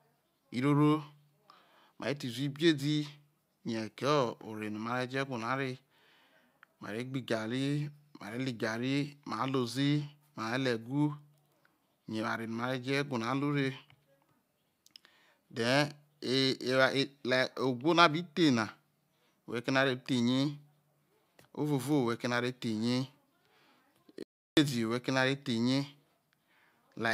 Iro ro ana re the izo ibedi yo̱ ghe reke no ma re jo ewo na re̱ ma re gbe igari lo̱ igari ma lo̱ ozi lo̱